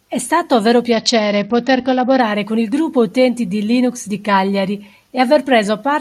È stato vero piacere poter collaborare con il Gruppo Utenti di Linux di Cagliari e aver preso parte